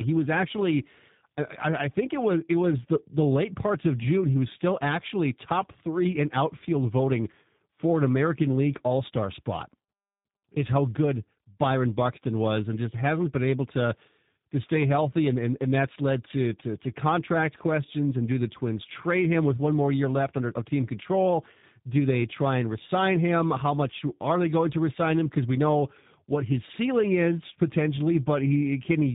He was actually, I, I think it was it was the, the late parts of June. He was still actually top three in outfield voting for an American League All Star spot. Is how good Byron Buxton was and just hasn't been able to to stay healthy, and, and, and that's led to, to, to contract questions. And do the Twins trade him with one more year left under of team control? Do they try and resign him? How much are they going to resign him? Because we know what his ceiling is potentially, but he can he